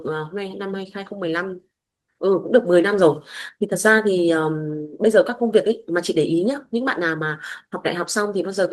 ờ, hôm nay năm 2015 Ừ, cũng được mười năm rồi. Thì thật ra thì um, bây giờ các công việc ấy mà chị để ý nhá, những bạn nào mà học đại học xong thì bao giờ